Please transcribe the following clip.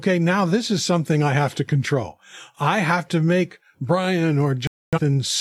Okay, now this is something I have to control. I have to make Brian or Jonathan